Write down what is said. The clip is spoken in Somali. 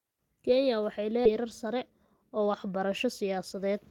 Kenya waxay leedahay heerar sare oo waxbarasho siyaasadeed.